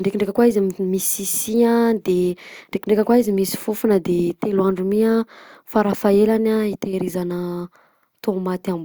drekinndreka koa izy misy sisigna de drekindreky koa misy fofona de telo andro mi a farafaelany a itehirizana tomaty amin'ny